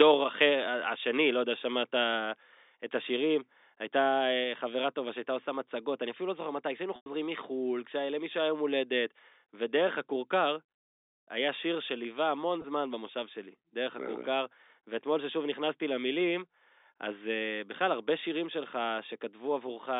לדור אחר, השני, לא יודע, שמעת את השירים. הייתה אה, חברה טובה שהייתה עושה מצגות, אני אפילו לא זוכר מתי, כשהיינו חוזרים מחו"ל, כשהיה למישהו היום הולדת, ודרך הכורכר, היה שיר שליווה המון זמן במושב שלי, דרך הכורכר, ואתמול ששוב נכנסתי למילים, אז uh, בכלל, הרבה שירים שלך, שכתבו עבורך,